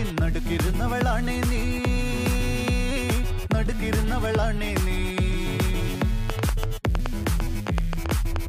നടുക്കിരുന്നവളാണേ നീ നടുക്കിരുന്നവളാണേ നീ